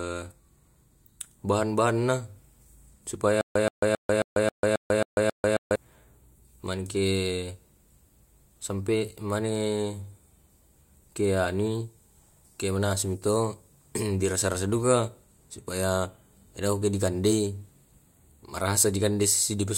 bahan bahanna supaya marasa dikande